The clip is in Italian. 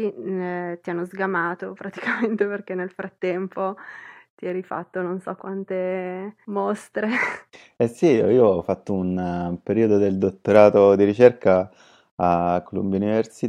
eh, ti hanno sgamato praticamente perché nel frattempo ti eri fatto non so quante mostre. Eh sì, io ho fatto un eh, periodo del dottorato di ricerca a Columbia University